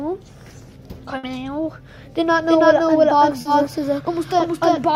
Kaimo. Did not know what an unbox is. I almost unboxed